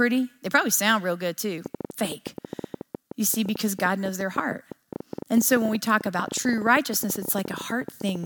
pretty, they probably sound real good too. Fake. You see, because God knows their heart. And so when we talk about true righteousness, it's like a heart thing,